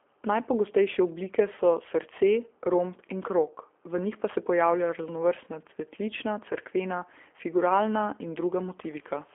Najpogostejše oblike so srce, romb in krog, v njih pa se pojavlja raznovrstna cvetlična, cerkvena, figuralna in druga motivika.